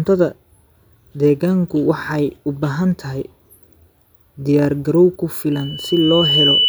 Cuntada deegaanku waxay u baahan tahay diyaargarow ku filan si loo helo